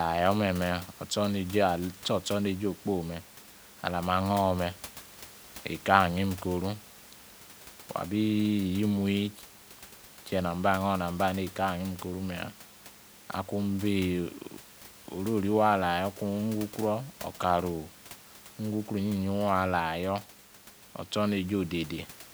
Alaha yoor me me ya wa waa tchor otchor neijei okposi me ala mi angor me eikoor angim koru. Wa bi yi muyi kie nam ba hani neikor agim koru me ya. Kun bi orori waa ala ha yoor, otchor neijei odeidei,